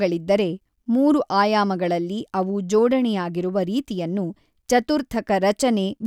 ಮೂರು ಆಯಾಮಗಳಲ್ಲಿ ಅವು ಜೋಡಣೆಯಾಗಿರುವ ರೀತಿಯನ್ನು ಚತುರ್ಥಕ ರಚನೆ